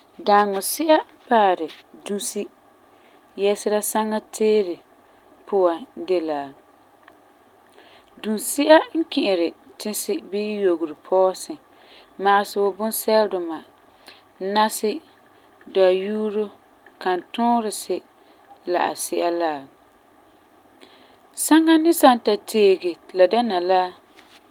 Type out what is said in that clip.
Daaŋɔ si'a n paari dusi yɛsera saŋa teere puan de la, duunsi'a n ki'iri tisi bii yogero pɔɔsin magesɛ wuu bunsɛleduma, nansi, dayuuro, kantuuresi la a si'a la. Saŋa ni san ta teege ti la dɛna la